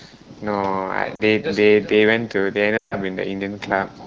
no they they they ended up in the Indian club